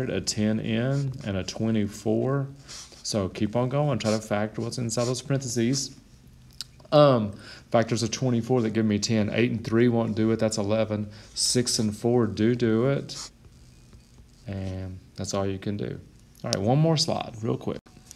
a 10n, and a 24. So keep on going. Try to factor what's inside those parentheses. Um, factors of 24 that give me 10. 8 and 3 won't do it. That's 11. 6 and 4 do do it. And that's all you can do. All right, one more slide real quick.